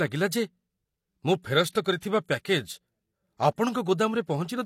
ଲାଗିଲା ଯେ ମୁଁ ଫେରସ୍ତ କରିଥିବା ପ୍ୟାକେଜ ଆପଣଙ୍କ ଗୋଦାମରେ ପହଞ୍ଚି